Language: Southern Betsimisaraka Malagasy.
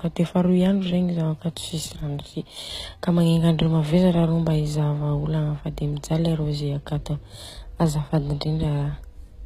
akato efa roy andro alay zegny Zao akato tsitsy rano si. Ka magnegna andreo mavesatra mba iaragno vahaolagna fade mijaly arô ze akato azafady indrindra ara.